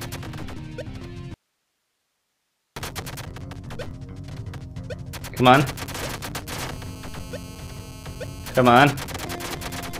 Come on. Come on.